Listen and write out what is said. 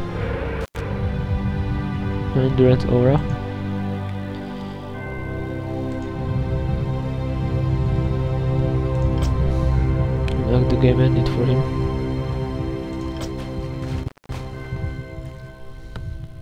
Endurance Aura. vytvořím.